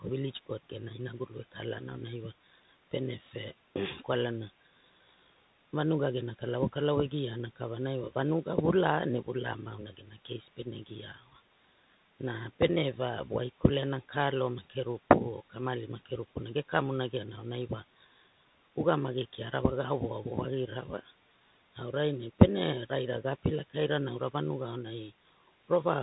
village court gena inagulu e kalana aunai wa pene gari kwalana vanuga gena kalavokalavo e giana e giana kavanai wa vanuga vulaa ne vulana ma auna gera case pene gia aua na pene eva waikulera kalo, makerupu or kamali, makerupu na ge kamonagiana aorai wa ugamagi kiara wa awo awo wagina wa aurai ne pere raira ge api lakai rana aura vanuga or aonai rova